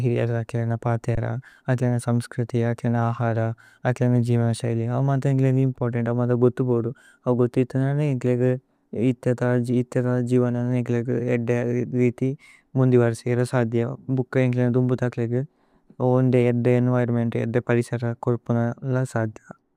ഹിരിയധര। ഇഥിഥ പര്ഥേര ഇഥിഥ സമ്സ്ക്രിതി ഇഥിഥ। ആഹര ഇഥിഥ ജിവനശൈലി അവ അമഥ ഏന്ഗ്ലേന। ഇമ്പോര്തന്ത അവ അമഥ ഗോഥ അപുന്ദു അവ ഗോഥ। ഇഥ ജിവനനേ ഇഥിഥ ആധു ജിവനനേ ഏദ്ദ। രീഥി മുന്ദി വര്സേയര സധിയ। ഭൂക ഏന്ഗ്ലേന ദുമ്ബുധ അക്ലേഗ ഓവോന് ഏദ്ദ। ഏന്വിരോന്മേന്ത, ഏദ്ദ പരിസര കോര്പുന ല സധിയ।